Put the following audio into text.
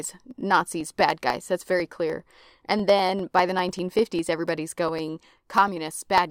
Nazis bad guys. That's very clear. And then by the 1950s everybody's going communists bad